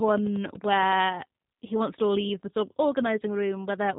one where he wants to leave the sort of organizing room where they're